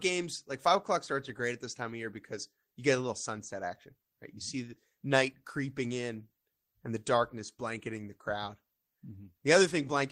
games like five o'clock starts are great at this time of year because you get a little sunset action. Right, you mm-hmm. see the night creeping in and the darkness blanketing the crowd. Mm-hmm. The other thing blanketing